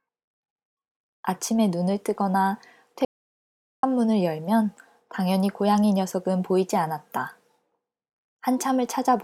아침에 눈을 뜨거나 현관문을 열면 당연히 고양이 녀석은 보이지 않았다. 한참을 찾아보면